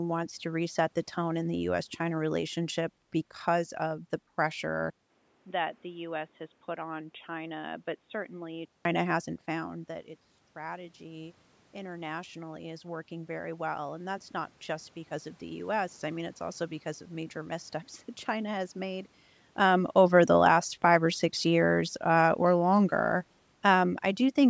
wants to reset the tone in the U.S.-China relationship because of the pressure that the US has put on China, but certainly China hasn't found that its strategy internationally is working very well. And that's not just because of the US. I mean, it's also because of major missteps that China has made um, over the last five or six years uh, or longer. Um, I do think